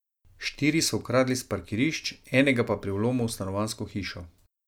Štiri so ukradli s parkirišč, enega pa pri vlomu v stanovanjsko hišo.